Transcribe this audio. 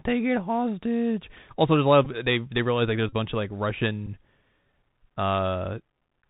taken hostage." Also, there's a lot. Of, they they realize like there's bunch of like Russian uh,